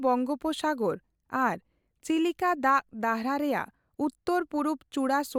ᱵᱚᱝᱜᱳᱯᱥᱟᱜᱚᱨ ᱟᱨ ᱪᱤᱞᱤᱠᱟ ᱫᱟᱠᱼᱫᱟᱨᱦᱟ ᱨᱮᱭᱟᱜ ᱩᱛᱛᱟᱹᱨᱼᱯᱩᱨᱩᱵ ᱪᱩᱲᱟᱹ ᱥᱳᱨ